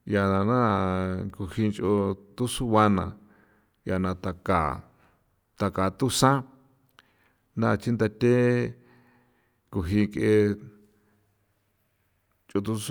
ya la na jngu ji nchon tusua na yiana taka taka thusan naa chindate kugi nkie chutu